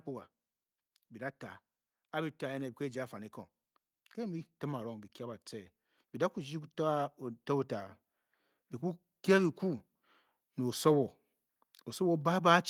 akpuga bi da a taa, a bci taa ene, byi kwe ja afanikong, nke byi muu, bi-tim anong, byi kia batce be bi kwu kie ki kwu ne osowo, osowo o-ba a be achi